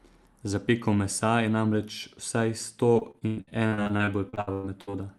Za peko mesa je namreč vsaj sto in ena najbolj prava metoda.